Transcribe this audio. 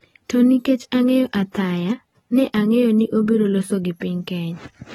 'To nikech ang'eyo Athaya, ne ang'eyo ni obiro loso gi piny''.